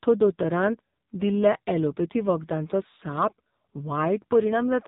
दोतोरान दिल्ल्या ऍलोपेथी वखदांचो साप वायट परिणाम जाता.